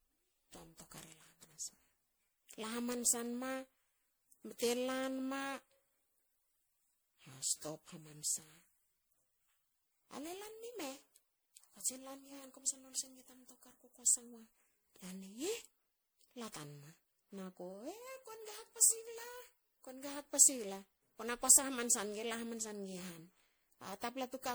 toa mtokar ela hamanasma la hamansa nma bte lanma ha stop hamansna,"ale lan mime"kokatsin langi han. kue masal lolsenigi ta mtokar kokosa wa. na noni,"i la tanma,"naku,"eh ko niga hakpa sigle,"ko nig hakpa sigle. Kona kosa hamansa nigi,"ela hakpa sigli han,"a tapla tu